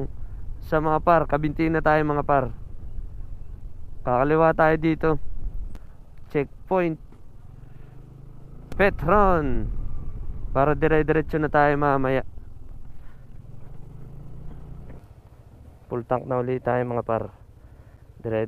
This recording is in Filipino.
Sa mga par, kabinte na tayo mga par. Kakaliwa tayo dito. Checkpoint. Petron. Para dire-diretso na tayo mamaya. full tank na ulit tayo mga par dire